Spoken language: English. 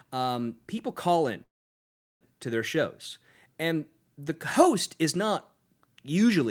um, people call in to their shows, and the host is not usually